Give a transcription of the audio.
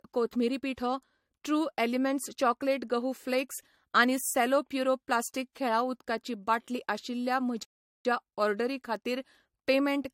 कोथमिरी पिठो, true elements chocolate गहू flakes आनी सेलो प्युरो प्लास्टिक खेळां उदकाची बाटली आशिल्ल्या म्हज्या ऑर्डरी खातीर पेमेंट